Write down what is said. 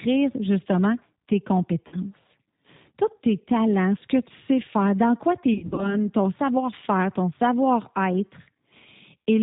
écrire justement tes compétences. Tous tes talents, ce que tu sais faire, dans quoi tu es bonne, ton savoir-faire, ton savoir-être. Et